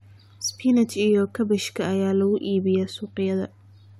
Spinach iyo Kaabashka ayaa lagu iibiyaa suuqyada.